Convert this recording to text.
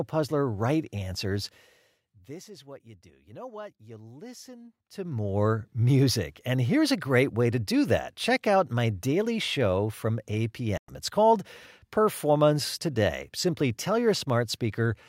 Puzzler right answers. This is what you do. You know what? You listen to more music. And here's a great way to do that. Check out my daily show from APM. It's called Performance Today. Simply tell your smart speaker,